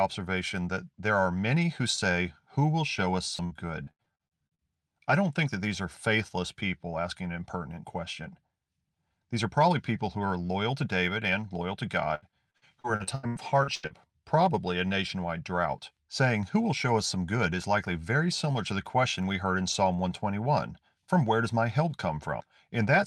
observation that there are many who say, Who will show us some good? I don't think that these are faithless people asking an impertinent question. These are probably people who are loyal to David and loyal to God, who are in a time of hardship, probably a nationwide drought. Saying, Who will show us some good is likely very similar to the question we heard in Psalm 121 From where does my help come from? In that